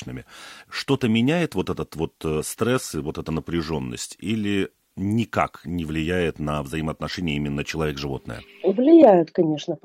Что-то меняет вот этот вот э, стресс и вот эта напряженность? Или никак не влияет на взаимоотношения именно человек-животное? Влияет, конечно,